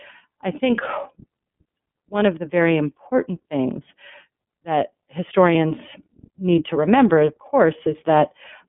I think one of the very important things that historians need to remember, of course, is that